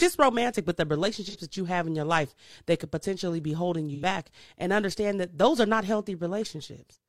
just romantic, but the relationships that you have in your life that could potentially be holding you back, and understand that those are not healthy relationships.